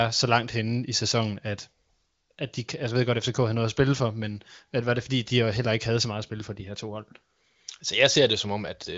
er så langt henne i sæsonen, at at de, altså jeg ved godt, at FCK havde noget at spille for, men at, var det fordi, de heller ikke havde så meget at spille for de her to hold? Altså jeg ser det som om, at,